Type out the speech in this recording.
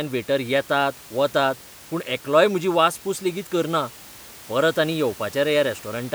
Waiter येतात, वतात, पूण एकलोय म्हजी वासपूस लेगीत करना. परत आनी येवपाचें रे ह्या रॅस्टॉरंटांत?